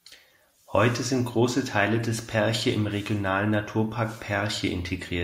Heute sind große Teile des Perche im Regionalen Naturpark Perche integriert.